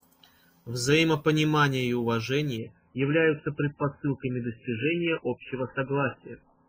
Взаимопонимание и уважение являются предпосылками достижения общего согласия.